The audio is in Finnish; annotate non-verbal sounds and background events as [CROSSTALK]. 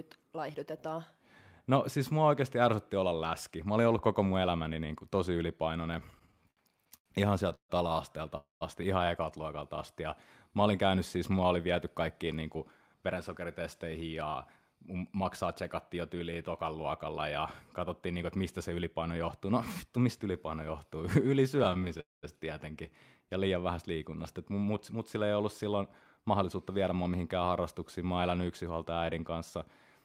nyt laihdutetaan? No siis mua oikeasti ärsytti olla läski. Mä olin ollut koko mun elämäni niin kuin tosi ylipainoinen ihan sieltä ala-asteelta asti, ihan ekat luokalta asti. Ja mä olin käynyt siis, mua oli viety kaikkiin niin kuin verensokeritesteihin ja mun maksaa tsekattiin jo tyyliin tokan luokalla ja katsottiin, niin kuin, että mistä se ylipaino johtuu. No vittu, mistä ylipaino johtuu? [LAUGHS] Ylisyömisestä tietenkin ja liian vähästä liikunnasta. Et mut, mut sillä ei ollut silloin mahdollisuutta viedä mua mihinkään harrastuksiin, mä elän yksinhuolta äidin kanssa,